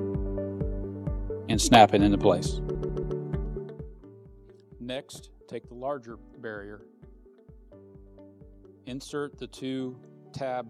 and snap it into place. Next, take the larger barrier. Insert the two tabs